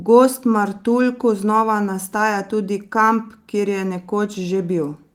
Gozd Martuljku znova nastaja tudi kamp, kjer je nekoč že bil.